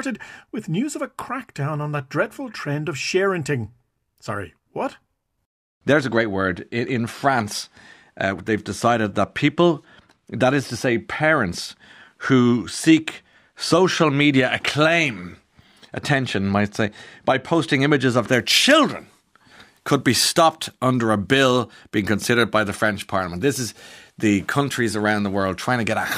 with news of a crackdown on that dreadful trend of sharenting. Sorry, what? There's a great word. In France, uh, they've decided that people, that is to say, parents who seek social media acclaim, attention, might say, by posting images of their children could be stopped under a bill being considered by the French Parliament. This is the countries around the world trying to get a